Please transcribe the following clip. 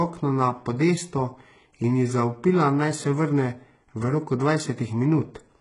okno na podestu, in ji zavpila, naj se vrne v roku dvajsetih minut.